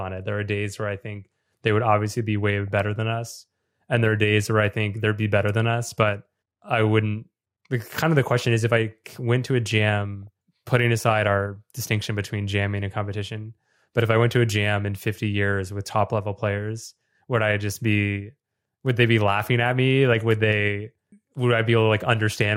on it. There are days where I think they would obviously be way better than us, and there are days where I think they'd be better than us, but I wouldn't. The, kind of the question is if I went to a jam, putting aside our distinction between jamming and competition, but if I went to a jam in 50 years with top level players, would I just be, would they be laughing at me? Like, would they, would I be able to like understand